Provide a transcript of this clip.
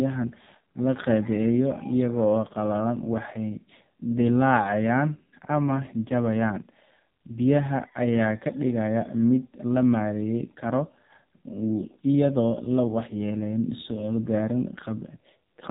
la qaabeeyo iyaga oo qallalan, waxay dillaacayaan ama jabayaan. Biyaha ayaa ka dhigaya mid la maareyn karo, iyadoo aan waxyeello soo gaarin